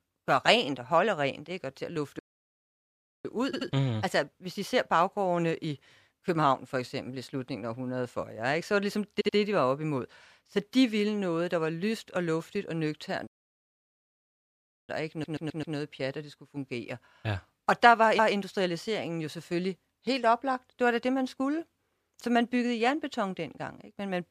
gøre rent og holde rent, ikke? og til at lufte ud. Mm. Altså, hvis I ser baggårdene i København for eksempel i slutningen af 140, ikke? så var det ligesom det, de var op imod. Så de ville noget, der var lyst og luftigt og nøgternt, og ikke noget pjat, og det skulle fungere. Ja. Og der var industrialiseringen jo selvfølgelig helt oplagt. Det var da det, man skulle. Så man byggede jernbeton dengang, ikke? men man